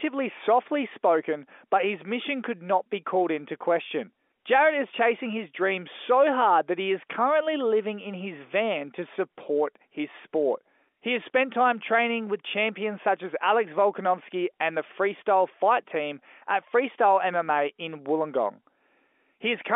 softly spoken, but his mission could not be called into question. Jarrett is chasing his dream so hard that he is currently living in his van to support his sport. He has spent time training with champions such as Alex Volkanovski and the Freestyle Fight Team at Freestyle MMA in Wollongong. He is